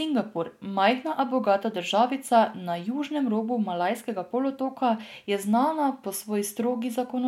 Singapur, majhna a bogata državica na južnem robu Malajskega polotoka, je znana po svoji strogi